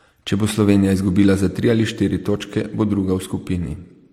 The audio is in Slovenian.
Če bo Slovenija izgubila za tri ali štiri točke, bo druga v skupini.